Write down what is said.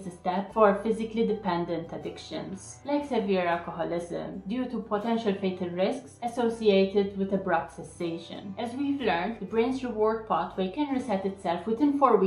the step for physically dependent addictions like severe alcoholism, due to potential fatal risks associated with abrupt cessation. As we've learned, the brain's reward pathway can reset itself within four